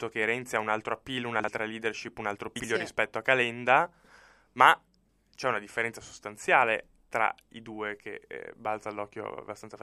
che Renzi ha un altro appeal, un'altra leadership, un altro piglio sì. rispetto a Calenda, ma c'è una differenza sostanziale tra i due che eh, balza all'occhio abbastanza